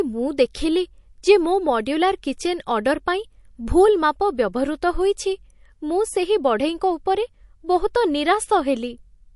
ମୁଁ ଦେଖିଲି ଯେ ମୋ ମଡ୍ୟୁଲାର୍ କିଚେନ୍ ଅର୍ଡର୍ ପାଇଁ ଭୁଲ୍ ମାପ ବ୍ୟବହୃତ ହୋଇଛି, ମୁଁ ସେହି ବଢ଼େଇଙ୍କ ଉପରେ ବହୁତ ନିରାଶ ହେଲି।